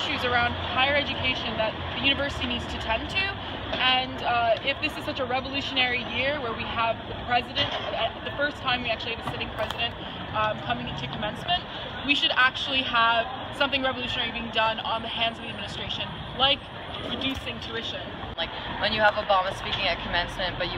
issues around higher education that the university needs to tend to. And uh, if this is such a revolutionary year where we have the president, uh, the first time we actually have a sitting president um, coming into commencement, we should actually have something revolutionary being done on the hands of the administration, like reducing tuition. Like when you have Obama speaking at commencement, but you